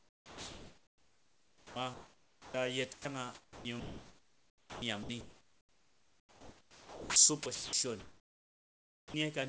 a̱zwuyen, to am ku na yet kyanga, a̱ myim a myam ni u-u tsuup ba̱shunshon. Nnyai ka